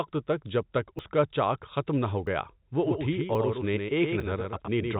وقت تک جب تک اس کا چاک ختم نہ ہو گیا وہ اٹھی اور اس نے ایک نظر اپنی